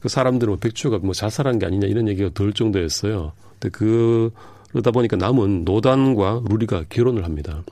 그 사람들은 백추가 뭐 자살한 게 아니냐 이런 얘기가 들 정도였어요. 근데 그 그러다 보니까 남은 노단과 루리가 결혼을 합니다.